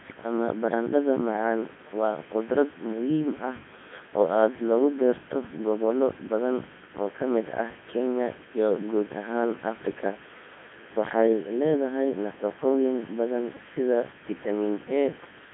ama baradaadha macan qudraad muhiim ah oo aad logu beerto gobola badan kenya iyo gobola badan africa, waxee leyahan nafaqoyin badan sitha vitamin